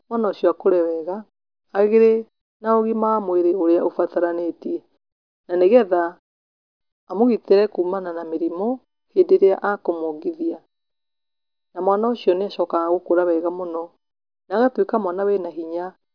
mwana ũcio akũre wega, arĩ na ũgima wa mwĩrĩ ũrĩa ũbataranĩtie, na nĩgetha amũgitĩre kumana na mĩrimũ, hindĩ ĩrĩa akũmwongithia. Na mwana ũcio nĩacokaga gũkũra wega mũno na agatuĩka mwana wĩna hinya,